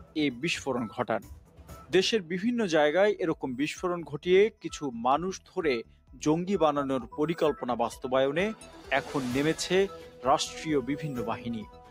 এ বিস্ফোরণ ঘটান দেশের বিভিন্ন জায়গায় এরকম বিস্ফোরণ ঘটিয়ে কিছু মানুষ ধরে জঙ্গি বানানোর পরিকল্পনা বাস্তবায়নে এখন নেমেছে রাষ্ট্রীয় বিভিন্ন বাহিনী